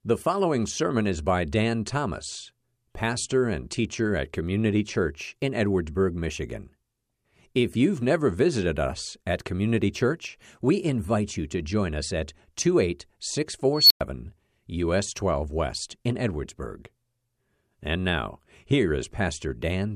The following sermon is by Dan Thomas, pastor and teacher at Community Church in Edwardsburg, Michigan. If you've never visited us at Community Church, we invite you to join us at 28647 US 12 West in Edwardsburg. And now, here is Pastor Dan